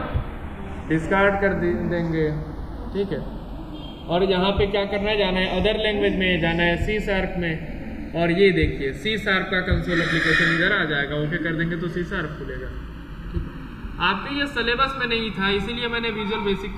discard कर देंगे ठीक है और यहाँ पे क्या करना है जाना है अदर लैंग्वेज में जाना है सी सार्प में और ये देखिए सी सार्प का कंसोल एप्लीकेशन इधर आ जाएगा ओके कर देंगे तो सी सार्प खुलेगा ठीक है आपके ये सिलेबस में नहीं था इसीलिए मैंने विजुअल बेसिक